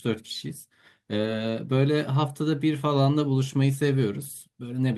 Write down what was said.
dört kişiyiz. Ee, böyle haftada bir falan da buluşmayı seviyoruz. Böyle ne